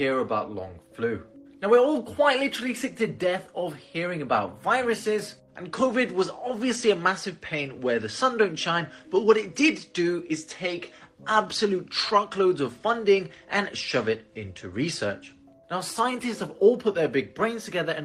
hear about long flu. Now we're all quite literally sick to death of hearing about viruses, and COVID was obviously a massive pain where the sun don't shine, but what it did do is take absolute truckloads of funding and shove it into research. Now, scientists have all put their big brains together and